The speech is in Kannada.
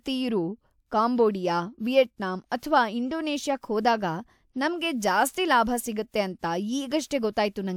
ಭಾರತೀಯ್ರು ಕಾಂಬೋಡಿಯಾ, ವಿಯೆಟ್ನಾಮ್ ಅಥ್ವಾ ಇಂಡೋನೇಷ್ಯಾಕ್ ಹೋದಾಗ ನಮ್ಗೆ ಜಾಸ್ತಿ ಲಾಭ ಸಿಗುತ್ತೆ ಅಂತ ಈಗಷ್ಟೇ ಗೊತ್ತಾಯ್ತು